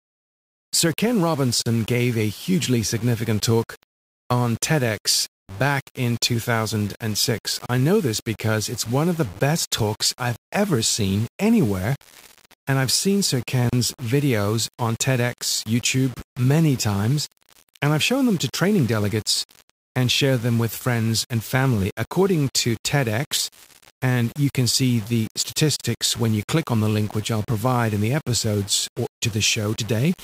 Sir Ken Robinson gave a hugely significant talk on TEDx back in 2006. I know this because it's one of the best talks I've ever seen anywhere. And I've seen Sir Ken's videos on TEDx, YouTube many times, and I've shown them to training delegates and share them with friends and family. According to TEDx, and you can see the statistics when you click on the link, which I'll provide in the episodes or to the show today.